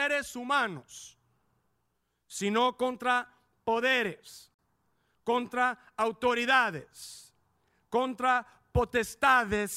seres humanos, sino contra poderes, contra autoridades, contra potestades